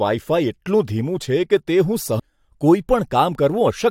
વાઈ ફાઈ એટલું ધીમું છે તે હું સહન કોઈ પણ કામ કરવું